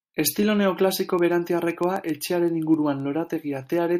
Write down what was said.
Estilo neoklasiko berantiarrekoa, etxearen inguruan, lorategia, te-aretoa